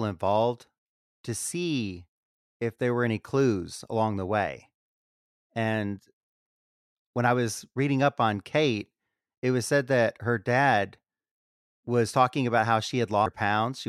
involved to see if there were any clues along the way. And when I was reading up on Kate, it was said that her dad was talking about how she had lost pounds. She